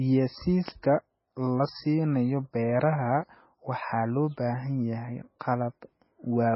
Biya siiska la siinayo beeraha ,waxaa loo baahan yahay qalab waa